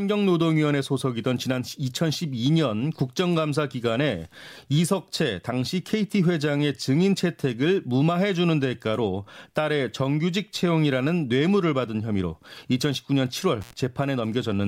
환경노동위원회 소속이던 지난 2012년 국정감사 기간에 이석채 당시 KT 회장의 증인 채택을 무마해주는 대가로 딸의 정규직 채용이라는 뇌물을 받은 혐의로 2019년 7월 재판에 넘겨졌는데요.